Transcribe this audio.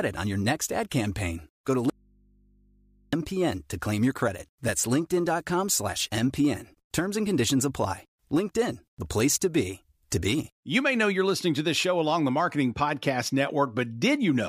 on your next ad campaign. Go to MPN to claim your credit. That's linkedin.com slash MPN. Terms and conditions apply. LinkedIn, the place to be, to be. You may know you're listening to this show along the Marketing Podcast Network, but did you know?